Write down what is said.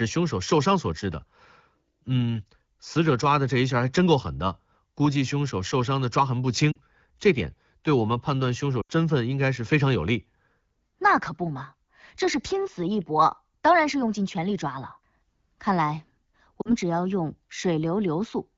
凶手受伤所致的。嗯，死者抓的这一下还真够狠的，估计凶手受伤的抓痕不轻，这点对我们判断凶手身份应该是非常有利。那可不嘛，这是拼死一搏，当然是用尽全力抓了。看来，我们只要用水流流速